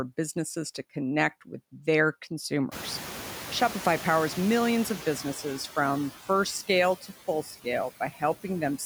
businesses to connect with their consumers. Shopify powers millions of businesses from first scale to full scale by helping them